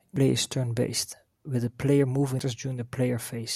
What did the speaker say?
Gameplay is turn-based, with the player moving characters during the player phase.